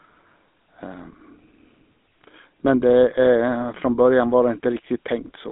Men det fra början var det ikke riktig tenkt så